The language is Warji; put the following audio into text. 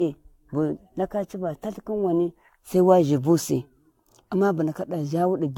bu ndaka cuvu talth khin wani sai wa zhibusi bu ndaka zhawu di